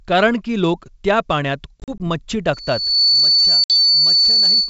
कारण की लोक त्या पाण्यात खूप मच्छी टाकतात मछ्या मछ्या नाही